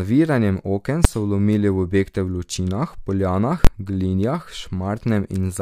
naviranjem oken so vlomili v objekte v Lučinah, Poljanah, Glinjah, Šmartnem in